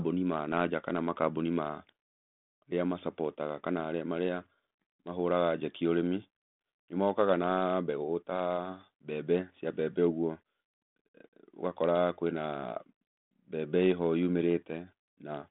ma nanja kana makambũni marĩa macabũtaga kana marĩa mahũraga njeki ũrĩmi, nĩ mokaga na mbegũ ta mbembe cia mbembe ũguo, ũgakora kwĩna mbembe ĩho yumĩrĩte na